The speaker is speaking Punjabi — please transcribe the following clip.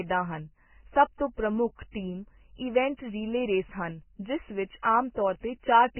ਖੇਡਾਂ ਹਨ, ਸਭ ਤੋਂ ਪ੍ਰਮੁੱਖ ਟੀਮ ਈਵੈਂਟ ਰੀਲੇਅ ਰੇਸ ਹਨ, ਜਿਸ ਵਿੱਚ ਆਮ ਤੌਰ 'ਤੇ ਚਾਰ